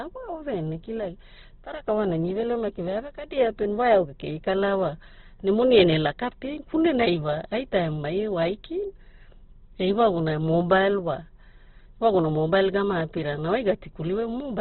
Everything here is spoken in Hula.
wa waveaina ana kilagia. Taraka wanana ie velemai maki veavea kadi ie apia ne waeau kekei ie kalaawa, ne moni ene lakapiai. Kunenai wa ai taimumai ai ia wa aikina. Ne iwaguna mobile wa, iwaguna mobile gama apirana na ai gatikuliwai mobile